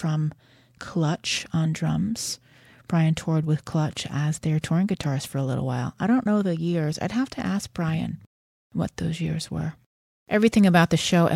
from Clutch on drums. Bryan toured with Clutch as their touring guitarist for a little while. I don't know the years. I'd have to ask Bryan what those years were. Everything about the show